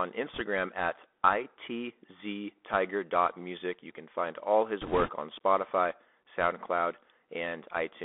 on Instagram at itztiger.music. You can find all his work on Spotify, SoundCloud, and iTunes.